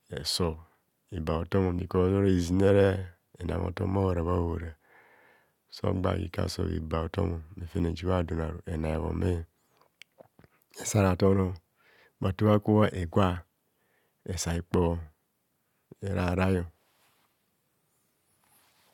eh sub eva hotom bkos ora hezinne ere ena hotom bhahora bhahora sogba ikirika sub eba hotomo efene eji bha donnaru ena hebhome esa ratono bhato bhakubho egwa esa hikpor eraraio